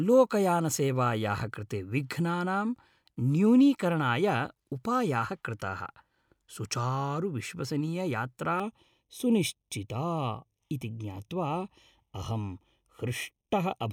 लोकयानसेवायाः कृते विघ्नानां न्यूनीकरणाय उपायाः कृताः, सुचारुविश्वसनीययात्रा सुनिश्चिता इति ज्ञात्वा अहं हृष्टः अभवम्